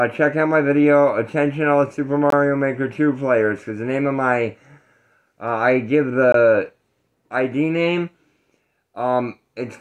check out my video, attention all Super Mario Maker 2 players, because the name of my, uh, I give the ID name, um, it's